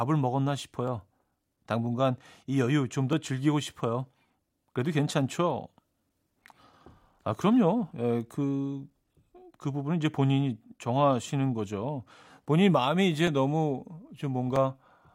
밥을 먹었나 싶어요. 당분간 이 여유 좀 더 즐기고 싶어요. 그래도 괜찮죠? 아, 그럼요. 예, 그, 그 부분은 이제 본인이 정하시는 거죠. 본인 마음이 이제 너무 좀 뭔가,